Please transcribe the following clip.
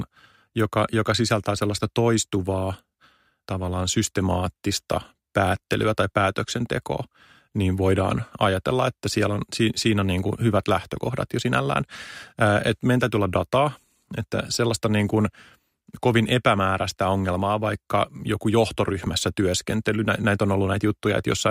joka, joka sisältää sellaista toistuvaa tavallaan systemaattista päättelyä tai päätöksentekoa, niin voidaan ajatella, että siellä on, si, siinä on niin kuin hyvät lähtökohdat jo sinällään. Että meidän täytyy olla dataa, että sellaista niin kuin kovin epämääräistä ongelmaa, vaikka joku johtoryhmässä työskentely, näitä on ollut näitä juttuja, että jossain